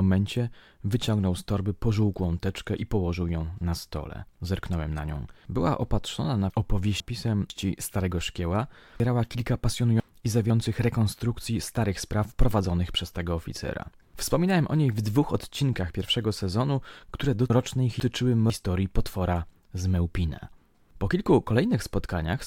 momencie wyciągnął z torby pożółkłą teczkę i położył ją na stole. Zerknąłem na nią. Była opatrzona napisem opowieści Starego Szkieła i zawierała kilka pasjonujących rekonstrukcji starych spraw prowadzonych przez tego oficera. Wspominałem o niej w dwóch odcinkach pierwszego sezonu, które dotyczyły mrocznej historii potwora z Mełpina. Po kilku kolejnych spotkaniach